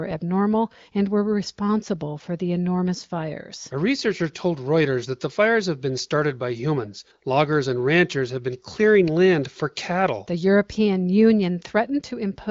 were abnormal and were responsible for the enormous fires. A researcher told Reuters that the fires have been started by humans. Loggers and ranchers have been clearing land for cattle. The European Union threatened to impose